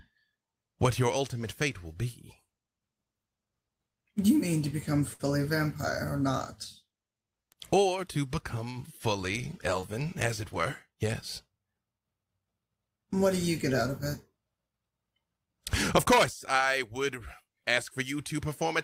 what your ultimate fate will be. You mean to become fully vampire or not? Or to become fully elven, as it were, yes. What do you get out of it? Of course, I would ask for you to perform a